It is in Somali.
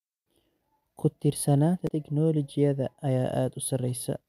Ku-tiirsanaanta tignoolajiyada ayaa aad u sareysa.